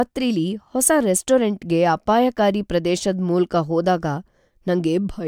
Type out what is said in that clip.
ರಾತ್ರಿಲಿ ಹೊಸ ರೆಸ್ಟೋರೆಂಟ್ಗೆ ಅಪಾಯಕಾರಿ ಪ್ರದೇಶದ್ ಮೂಲ್ಕ್ ಹೋದಾಗ ನಂಗೆ ಭಯ